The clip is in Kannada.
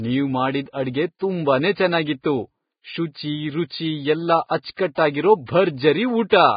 ನೀವ್ ಮಾಡಿದ್ ಅಡ್ಗೆ ತುಂಬಾನೇ ಚೆನ್ನಾಗಿತ್ತು. ಶುಚಿ, ರುಚಿ ಎಲ್ಲ ಅಚ್ಕಟ್ಟಾಗಿರೋ ಭರ್ಜರಿ ಊಟ!